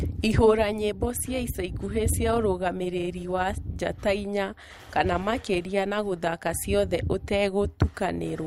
ihura nyĩmbo cĩa ĩca ĩkũhĩ cĩa urugamiriri wa njata ĩnya kana makiria na guthaka cĩothe utegutukanirwo